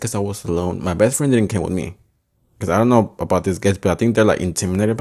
because I was alone, my best friend didn't come with me. Because I don't know about this guest, but I think they're like intimidated